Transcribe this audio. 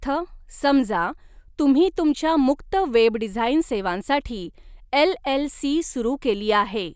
समजा, तुम्ही तुमच्या मुक्त वेब डिझाईन सेवांसाठी एल.एल.सी. सुरू केली आहे.